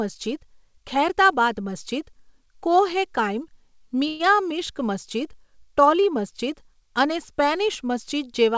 મસ્જિદ, ખૈરતાબાદ મસ્જિદ, કોહ એ કાઈમ, મિયાં મિશ્ક મસ્જિદ, ટોલી મસ્જિદ અને સ્પેનિશ મસ્જિદ જેવાં